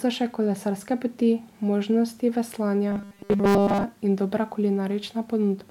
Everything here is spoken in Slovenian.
so še kolesarske poti, možnosti veslanja, ribolova in dobra kulinarična ponudba.